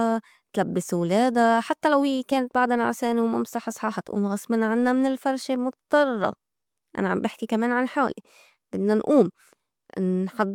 تلبّس ولادا، حتّى لو هيّ كانت بعدا نعسانة وما مصحصة حا تئوم غصبن عنّا من الفرشة مضطرّة أنا عم بحكي كمان عن حالي بدنا نئوم نحضّر